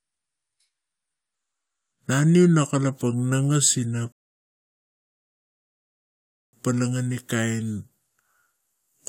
Naniu nak kalapang nasi meng i polongani kain